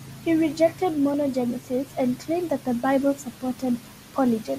He rejected Monogenesis, and claimed that the Bible supported